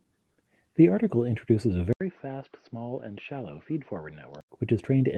The article introduces a very fast, small, and shallow feed-forward network which is trained